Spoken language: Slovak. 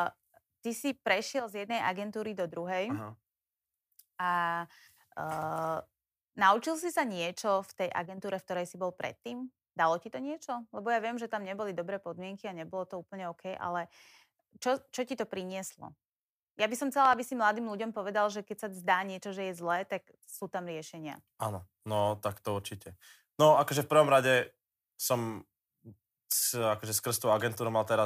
ty si prešiel z jednej agentúry do druhej Aha. a uh, naučil si sa niečo v tej agentúre, v ktorej si bol predtým? Dalo ti to niečo? Lebo ja viem, že tam neboli dobré podmienky a nebolo to úplne OK, ale čo, čo ti to prinieslo? Ja by som chcela, aby si mladým ľuďom povedal, že keď sa zdá niečo, že je zlé, tak sú tam riešenia. Áno, no tak to určite. No akože v prvom rade som akože skrz tú agentúru mal teraz,